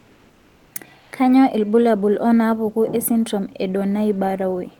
Kainyio irbulabul onaapuku esindirom eDonnai Barrowe?